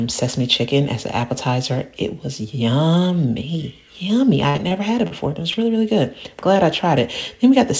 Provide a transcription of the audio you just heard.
sesame chicken as an appetizer. It was yummy yummy. I had never had it before. It was really, really good. I'm glad I tried it. Then we got the